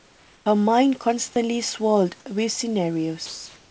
her mind constantly swirled with scenarios